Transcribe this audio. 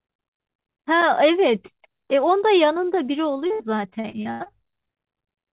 Ha evet. E onda yanında biri oluyor zaten ya.